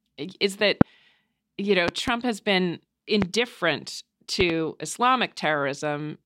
is that you know, Trump has been indifferent to Islamic terrorism